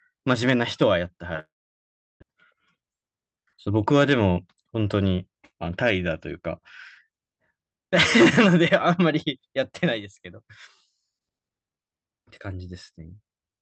真面目な人はやってはそう僕はでも、本当に、あ怠惰というか、なので、あんまり やってないですけど、って感じですね。